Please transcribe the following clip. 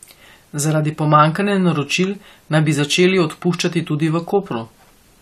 Zaradi pomanjkanja naročil naj bi začeli odpuščati tudi v Kopru.